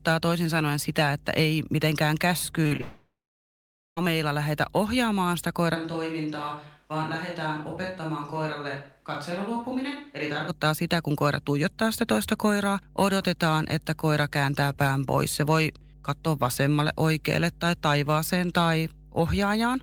toisin sanoen sitä, että ei mitenkään käskyillä nameilla lähetä ohjaamaan sitä koiran toimintaa, vaan lähdetään opettamaan koiralle katseella luopuminen, eli tarkoittaa sitä, kun koira tuijottaa sitä toista koiraa, odotetaan, että koira kääntää pään pois. Se voi katsoa vasemmalle, oikealle tai taivaaseen tai ohjaajaan.